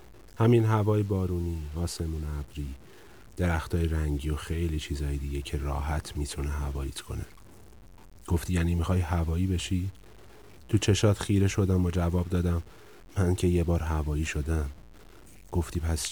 همین هوای بارونی، آسمون ابری، درختای رنگی و خیلی چیزای دیگه که راحت میتونه هواییت کنه. گفتی یعنی میخوای هوایی بشی؟ تو چشات خیره شدم و جواب دادم من که یه بار هوایی شدم. گفتی پس